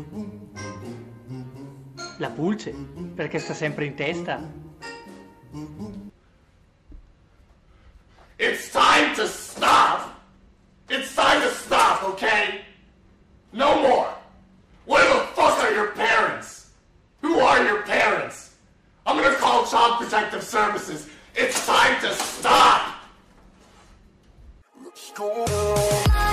la pulce, perché sta sempre in testa. It's time to stop! It's time to stop, okay? No more! Where the fuck are your parents? Who are your parents? I'm gonna call Child Protective Services. It's time to stop!